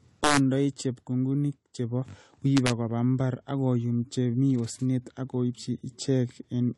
Ondoi chepkuginik che po weaver koba mbar, ak oyum che mi osnosyek, ak oipchi icheek eng'